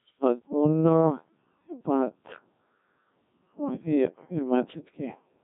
sis panõt munna ja panõt, ma ei tiiäq, viil määntsitki